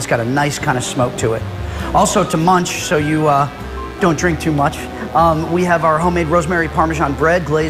got a nice kind of smoke to it. Also to munch, so you uh, don't drink too much, um, we have our homemade rosemary parmesan bread glazed